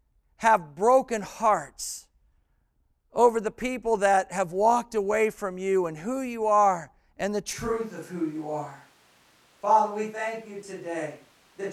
have broken hearts over the people that have walked away from you and who you are and the truth of who you are. Father, we thank you today that